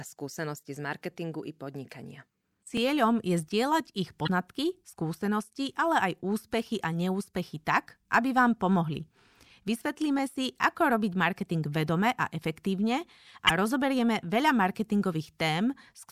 skúsenosti z marketingu i podnikania. Cieľom je zdieľať ich poznatky, skúsenosti, ale aj úspechy a neúspechy tak, aby vám pomohli. Vysvetlíme si, ako robiť marketing vedome a efektívne a rozoberieme veľa marketingových tém, s